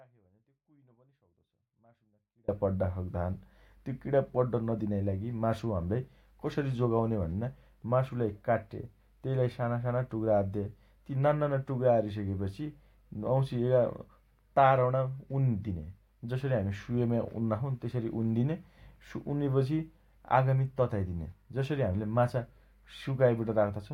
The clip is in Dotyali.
पड्डा सक्ता छन् । ती किणा पड्ड नदिनाइ लागि मासु हाम्लाई कसरी जोगाउने भन्ने मासुलाई काट्टे तेइलाई साना साना टुक्रा अद्दे । नान्नाना टुक्रा अरिसकेपछि वाउँछि एका तारम्णा उन्दिने । जसरी हामी सुयमी उन्ना छौन । तेसरी उन्दिने । सु्क् उनेपछि आगामी तताइ दिने । जसरी हमीले माछा सुकाइम्ट राख्ता छौँ